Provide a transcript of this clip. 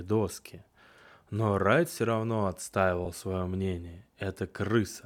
доски. Но Райт все равно отстаивал свое мнение. Это крыса.